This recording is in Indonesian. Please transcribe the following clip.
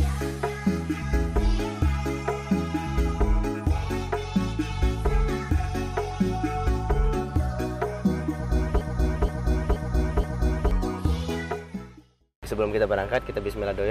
Sebelum kita berangkat, kita bismillah doyok.